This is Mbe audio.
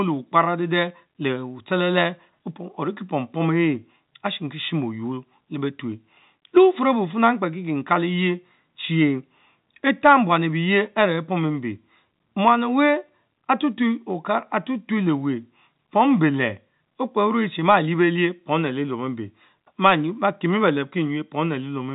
lewin kpanader deh, le wutchelele onkie pom ashimki shim oyuor lebetue., Lewnfurr ebue fina mkpe kie kaleye che, étahla buam abeyeh are beh pomu mbe., muan Ower atuotue lewer. porm mbe leh, Okpe ornecie máá Libelich pomleh lelilion Embe, Kimibeles kienyuch pomle leluom